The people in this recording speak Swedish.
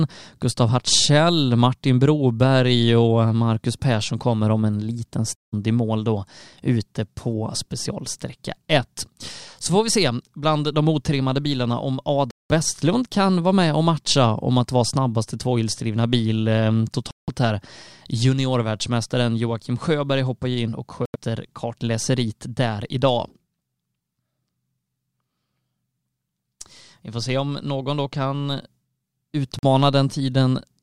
Gustav Hartzell, Martin Broberg och Marcus Persson kommer om en liten stund i mål då ute på specialsträcka 1. Så får vi se bland de otrimmade bilarna om Adam Westlund kan vara med och matcha om att vara snabbaste tvåhjulsdrivna bil ehm, totalt här. Juniorvärldsmästaren Joakim Sjöberg hoppar in och sköter kartläseriet där idag. Vi får se om någon då kan utmana den tiden